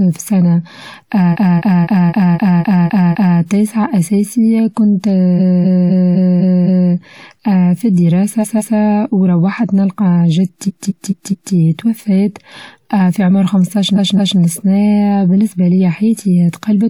في سنة آآ تاسعة أساسي كنت آآ آآ في الدراسة وروحت نلقى چدتي توفت آآ في عمر خمسطاش من سنة بالنسبة ليا حياتي تقلبت